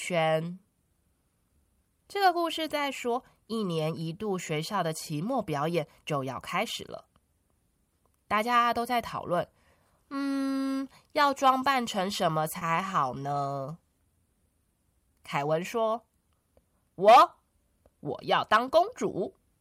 轩。这个故事在说，一年一度学校的期末表演就要开始了，大家都在讨论，嗯，要装扮成什么才好呢？凯文说：“我，我要当公主。”